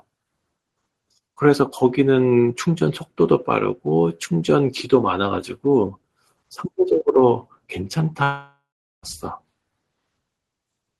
그래서 거기는 충전 속도도 빠르고, 충전기도 많아가지고, 상대적으로 괜찮다는 들었어.